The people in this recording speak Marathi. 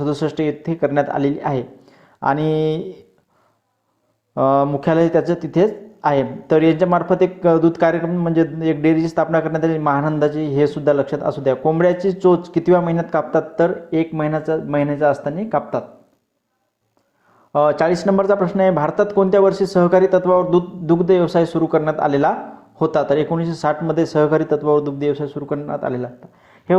सदुसष्ट येथे करण्यात आलेली आहे आणि मुख्यालय त्याचं तिथेच आहे तर यांच्यामार्फत एक दूध कार्यक्रम म्हणजे एक डेअरीची स्थापना करण्यात आली महानंदाची हे सुद्धा लक्षात असू द्या कोंबड्याची चोच कितव्या महिन्यात कापतात तर एक महिन्याचा महिन्याच्या असताना कापतात चाळीस नंबरचा प्रश्न आहे भारतात कोणत्या वर्षी सहकारी तत्वावर दुध दुग्ध व्यवसाय सुरू करण्यात आलेला होता तर एकोणीसशे साठमध्ये सहकारी तत्वावर दुग्ध व्यवसाय सुरू करण्यात आलेला होता हे